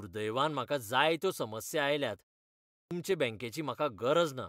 दुर्दैवान म्हाका जायत्यो समस्या आयल्यात तुमचॆ बॅंकेची म्हाका गरज ना गिरायक